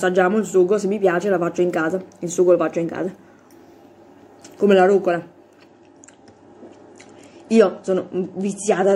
assaggiamo il sugo se mi piace la faccio in casa il sugo lo faccio in casa come la rucola io sono viziata,